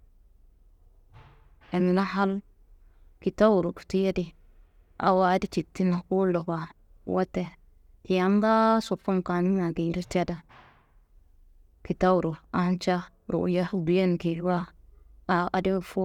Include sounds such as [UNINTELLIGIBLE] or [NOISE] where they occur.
[NOISE] [UNINTELLIGIBLE] hal kitawu ruwutu yedi awo adi cittinna kowollo baa. Wote yam ngaaso kon kanuma geyiro cada. Kitawuro aa ca ruwuya duyen geyiwa aa adin fuwu